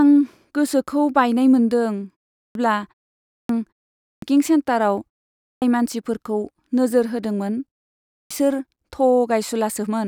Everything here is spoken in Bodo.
आं गोसोखौ बायनाय मोन्दों जेब्ला बेंकिं सेक्टराव जाय मानसिफोरखौ नोजोर होदोंमोन बिसोर थगायसुलासोमोन।